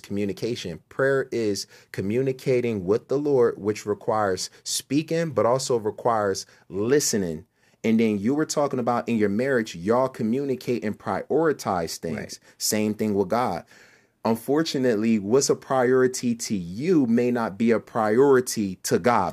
communication. Prayer is communicating with the Lord, which requires speaking, but also requires listening. And then you were talking about in your marriage, y'all communicate and prioritize things. Right. Same thing with God unfortunately, what's a priority to you may not be a priority to God,